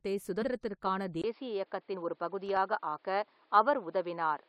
சுதந்திரத்திற்கான தேசிய இயக்கத்தின் ஒரு பகுதியாக ஆக்க அவர் உதவினார்.